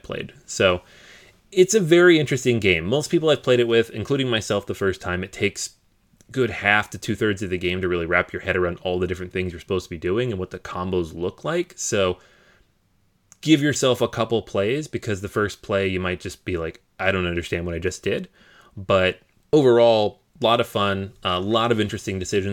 played. So it's a very interesting game. Most people I've played it with, including myself the first time, it takes good half to two thirds of the game to really wrap your head around all the different things you're supposed to be doing and what the combos look like. So give yourself a couple plays because the first play you might just be like, I don't understand what I just did. But overall, a lot of fun, a lot of interesting decisions